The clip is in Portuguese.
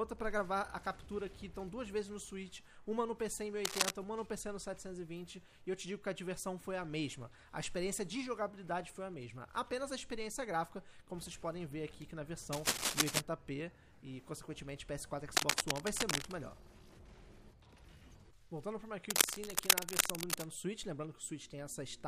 outra para gravar a captura aqui, estão duas vezes no Switch, uma no PC em 1080, uma no PC no 720, e eu te digo que a diversão foi a mesma. A experiência de jogabilidade foi a mesma, apenas a experiência gráfica, como vocês podem ver aqui que na versão 1080p e consequentemente PS4 Xbox One vai ser muito melhor. Voltando para uma cutscene aqui na versão do Nintendo Switch, lembrando que o Switch tem essas